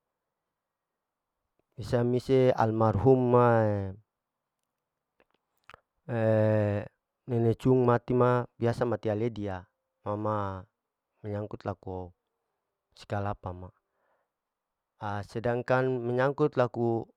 his amise alamrhum ma nene cum mati ma biasa mati aledia, ma ma menyangkut lako si kalapa ma, a sedangkan menyangkut laku